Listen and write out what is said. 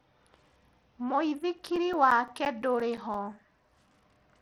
Mũithikiri wake ndũrĩ ho.